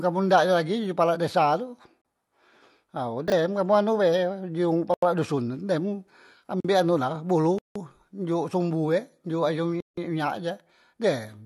kamu ndak lagi ji pak kpala desa tu nah ao dem kamu anu be uji kepala doson dem ambek anu na bolo njok sumbu e njok ayong minyak e dem